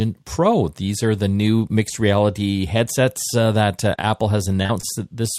Pro. These are the new mixed reality headsets uh, that uh, Apple has announced this